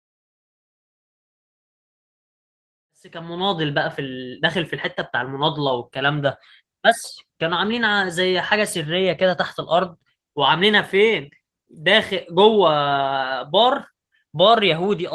والكلام ده وكيرا كان دكتور بس كان مناضل بقى في ال... داخل في الحته بتاع المناضله والكلام ده بس كانوا عاملين ع- زي حاجه سريه كده تحت الارض وعاملينها فين داخل جوه بار بار يهودي